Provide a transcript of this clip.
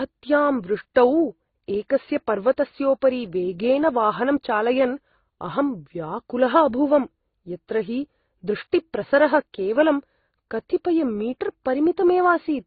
महत्यां वृष्टौ एकस्य पर्वतस्योपरि वेगेन वाहनं चालयन् अहं व्याकुलः अभूवम्, यत्र हि दृष्टिप्रसरः केवलं कतिपयमीटर्परिमितमेवासीत्।